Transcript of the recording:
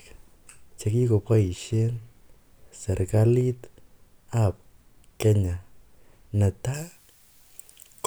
chekikoboishen serikalitab Kenya, netaa